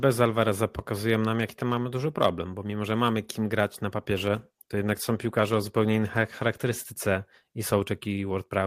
bez Alvareza pokazują nam, jaki tam mamy duży problem, bo mimo, że mamy kim grać na papierze, to jednak są piłkarze o zupełnie innej charakterystyce i Sołczek i Ward-Prowse